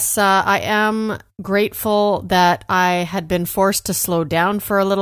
uh, I am grateful that I had been forced to slow down for a little